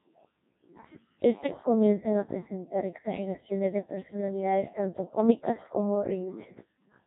Estos comienzan a presentar exageraciones de personalidades tanto cómicas como horribles.